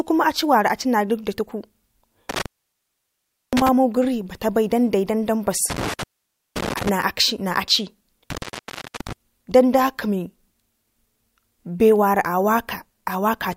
sukuma aci wara acina dagda tuku mamu gɘri batabai den dayi dan dan base na akshi naaci dan da gemi bewara awakata